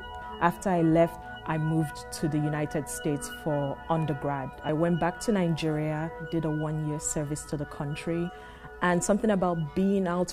After I left, I moved to the United States for undergrad. I went back to Nigeria, did a one-year service to the country, and something about being out